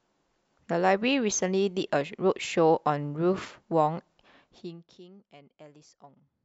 The Library recently did A roadshow on Ruth Wong Hie King and Alice Ong